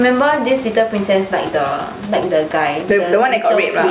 remember this little princess like the like the guy the little prince